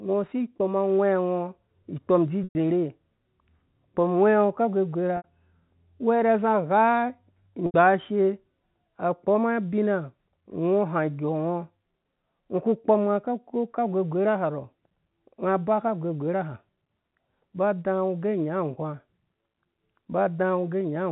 ngo si kpɔmɔ gwhe ngo ka gogorha uwɛrɛ za gha igbashe a kpom abina ngo ha ngga ngo ku kpɔm nga ka gogorah nga ba ka gogorahaba ngɔ gɛ nya